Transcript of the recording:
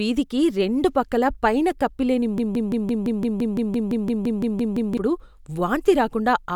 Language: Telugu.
వీధికి రెండు పక్కలా పైన కప్పిలేని వాంతి రాకుండా